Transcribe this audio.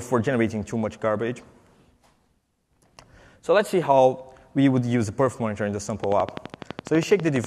if we're generating too much garbage. So let's see how we would use the perf monitor in the sample app. So you shake the